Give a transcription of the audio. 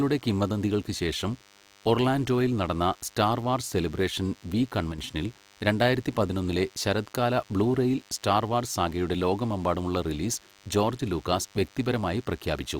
കിംവദന്തികൾക്ക് ശേഷം, ഒർലാൻഡോയിൽ നടന്ന സ്റ്റാർ വാർസ് സെലിബ്രേഷൻ വി കൺവെൻഷനിൽ, രണ്ടായിരത്തി പതിനൊന്നിലെ ശരത്കാലത്തിൽ ബ്ലൂ റേയിൽ സ്റ്റാർ വാർസ് സാഗയുടെ ലോകമെമ്പാടുമുള്ള റിലീസ് ജോർജ്ജ് ലൂക്കാസ് വ്യക്തിപരമായി പ്രഖ്യാപിച്ചു.